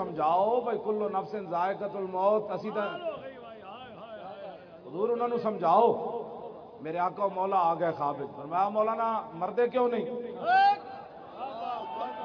समझाओ भाई कुल्लो नफसिन जायकतुल मौत असी त हजूर उन्होंने समझाओ मेरे आका मौला आ गए खाब फरमाया मौलाना मरते क्यों नहीं